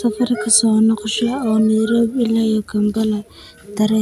safar ka soo noqosho ah oo nairobi ilaa kampala tareen